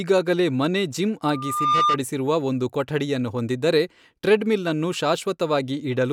ಈಗಾಗಲೇ ಮನೆ ಜಿಮ್ ಆಗಿ ಸಿದ್ಧಪಡಿಸಿರುವ ಒಂದು ಕೊಠಡಿಯನ್ನು ಹೊಂದಿದ್ದರೆ, ಟ್ರೆಡ್ಮಿಲನ್ನು ಶಾಶ್ವತವಾಗಿ ಇಡಲು